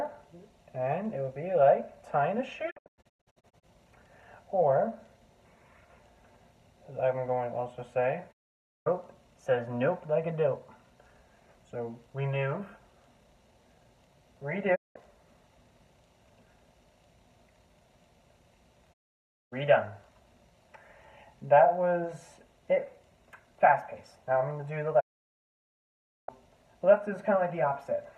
And it will be like tying a shoe. Or, as I'm going to also say, rope says nope like a dope. So remove, redo, redone. That was it. Fast pace. Now I'm going to do the left is kind of like the opposite.